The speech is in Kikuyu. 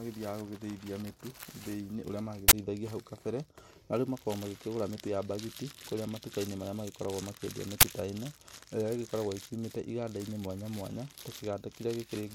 magĩthiaga gũthĩithia mĩtu ithĩinĩ ũrĩa magĩthĩithagia hau kabere, na rĩu magĩkoragwo magĩkĩgũra mĩtũ ya mbagiti, kũria matuka -inĩ marĩa magĩkoragwo makĩendia mĩtu ta ĩno, ĩrĩa ĩgĩkoragwo ĩkiumĩte iganda -inĩ mwanya, mwanya, ta kĩganda kĩrĩa gĩkĩrĩ